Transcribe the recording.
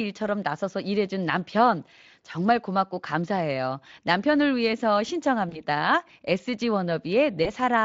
일처럼 나서서 일해준 남편. 정말 고맙고 감사해요. 남편을 위해서 신청합니다. SG 워너비의 내